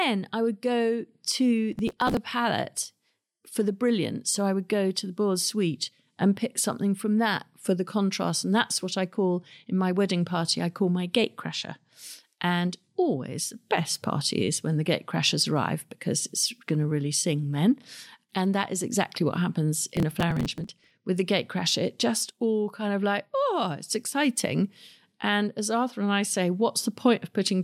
then I would go to the other palette for the brilliant. So I would go to the boiled sweet and pick something from that for the contrast. And that's what I call in my wedding party, I call my gatecrasher. And always the best party is when the gatecrashers arrive because it's going to really sing men. And that is exactly what happens in a flower arrangement. With the gatecrasher. it just all kind of like, oh, it's exciting. And as Arthur and I say, what's the point of putting